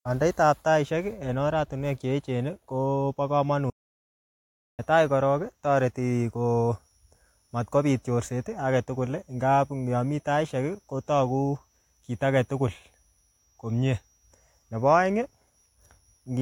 Kandait ap taisiek, en oratinwek che echen kobo komonut tai korok, kotoreti ko matkobit chorset, age tugul. Nga yami taisisek, kotogu kit age tugul komyee. Nebo aeng,